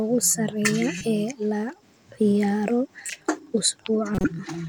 ugu sareeya ee la ciyaarayo usbuucan